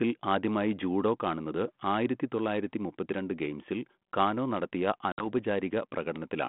ആദ്യമായി ജൂഡോ കാണുന്നത് ആയിരത്തി തൊള്ളായിരത്തി മുപ്പത്തിരണ്ട് ഗെയിംസിൽ കാനോ നടത്തിയ അനൗപചാരിക പ്രകടനത്തിലാണ്.